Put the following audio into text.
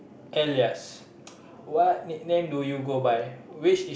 alias what nickname do you go by which is